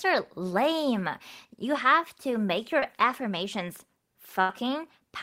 are lame. You have to make your affirmations fucking